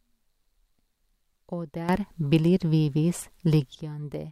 Og der blir vi visst liggjande ...